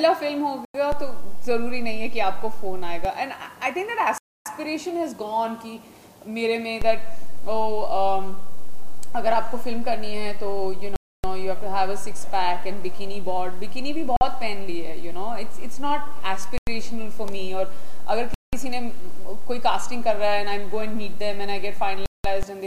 film हो गया तो ज़रूरी नहीं है कि आपको फ़ोन आएगा and I think that aspiration has gone कि मेरे में दैट ओ अगर आपको फिल्म करनी है तो you know you to have a six pack and bikini bod bikini भी बहुत पहन ली है you know it's it's not aspirational for me और अगर किसी ने कोई कास्टिंग कर रहा है and I am and meet them and I get finalise and